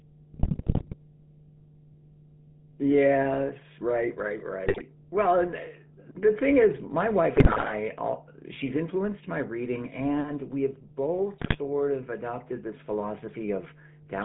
Yes, right, right, right. Well, and eh, the thing is, my wife and I, all, she's influenced my reading, and we have both sort of adopted this philosophy of